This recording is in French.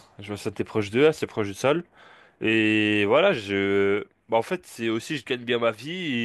Je me sentais proche d'eux, assez proche du sol. Et voilà, je. Bah, en fait, c'est aussi, je gagne bien ma vie.